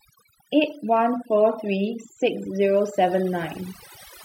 eight one four three six zero seven nine